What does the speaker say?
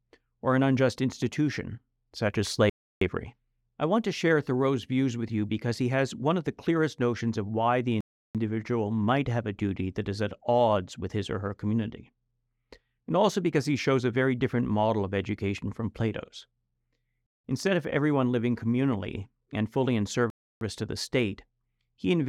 or an unjust institution, such as slavery. I want to share Thoreau's views with you because he has one of the clearest notions of why the individual might have a duty that is at odds with his or her community. And also because he shows a very different model of education from Plato's. Instead of everyone living communally and fully in service to the state, he